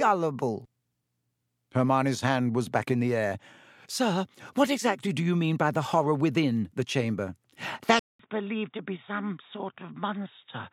gullible. Hermione's hand was back in the air. Sir, what exactly do you mean by the horror within the chamber? That is believed to be some sort of monster